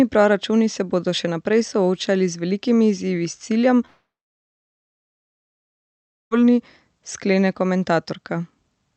proračuni se bodo še naprej soočali z velikimi izzivi s ciljem, zadovoljni, sklene komentatorka.